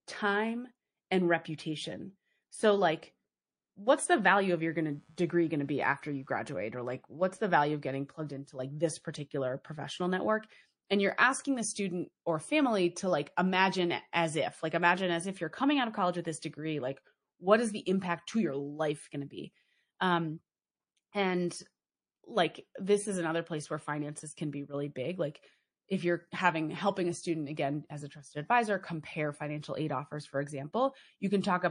time, and reputation. So like, what's the value of your gonna degree going to be after you graduate or like what's the value of getting plugged into like this particular professional network and you're asking the student or family to like imagine as if like imagine as if you're coming out of college with this degree like what is the impact to your life going to be um and like this is another place where finances can be really big like if you're having helping a student again as a trusted advisor compare financial aid offers for example you can talk